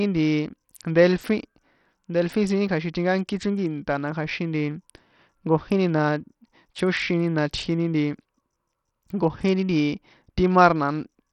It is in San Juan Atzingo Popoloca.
nti delfi delfin siín kja̱xin tjinkánki chrínki inta na kja̱xin nti nkojíni na chóxini na tjini nti nkojín ri nti ti mar na